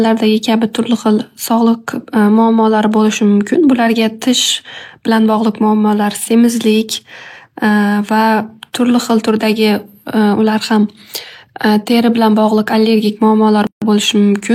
insonlardagi kabi turli xil sog'liq muammolari bo'lishi mumkin. Bularga tish bilan bog'liq muammolar, semizlik va turli xil turdagi ular ham teri bilan bog'liq allergik muammolar bo'lishi mumkin.